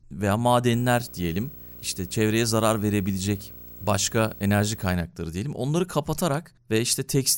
veya madenler diyelim. İşte çevreye zarar verebilecek başka enerji kaynakları diyelim. Onları kapatarak ve işte tekstil